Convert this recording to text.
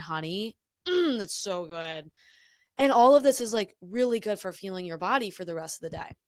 honey. Mm, it's so good. And all of this is like really good for fueling your body for the rest of the day.